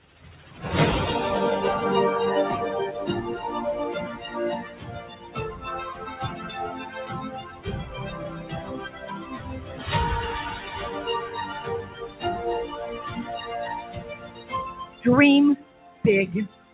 Dream big.